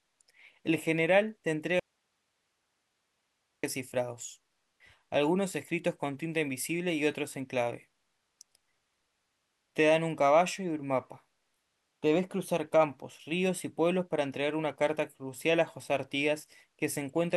El general te entrega cifrados, algunos escritos con tinta invisible y otros en clave. Te dan un caballo y un mapa. Debes cruzar campos, ríos y pueblos para entregar una carta crucial a José Artigas, que se encuentra